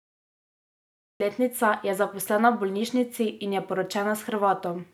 Štiriintridesetletnica je zaposlena v bolnišnici in je poročena s Hrvatom.